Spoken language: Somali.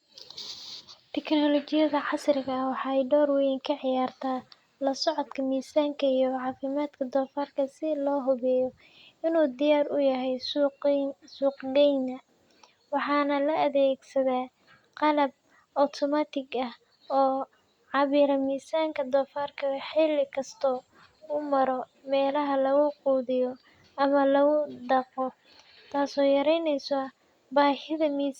Tignoolajiyada casriga ah waxay door weyn ka ciyaartaa la socodka miisaanka iyo caafimaadka doofaarka si loo hubiyo inuu diyaar u yahay suuq-geyn. Waxaa la adeegsadaa qalab otomaatig ah oo cabbira miisaanka doofaarka xilli kasta oo uu maro meelaha lagu quudiyo ama lagu dhaqo, taasoo yareyneysa baahida